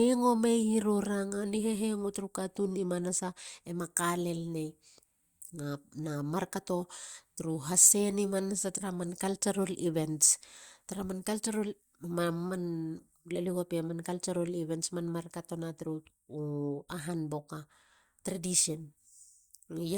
mei u ranga. ni hehengo tru katun ni mana emakalene na culture